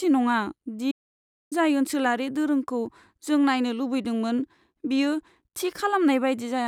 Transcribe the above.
नङा दि जाय ओनसोलारि दोरोंखौ जों नायनो लुबैदोंमोन बेयो थि खालामनाय बायदि